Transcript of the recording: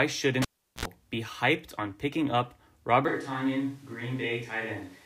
shouldn't be hyped on picking up Robert Tonyan, Green Bay tight end?